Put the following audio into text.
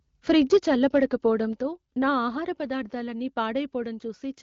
fridge చల్లబడకపోవడంతో నా ఆహార పదార్థాలన్నీ పాడైపోవడం చూసి